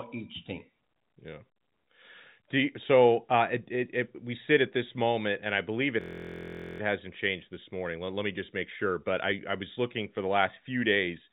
on each team. Yeah. You, so uh, it, it, it, we sit at this moment, and I believe it hasn't changed this morning. Let, let me just make sure. But I, I was looking for the last few days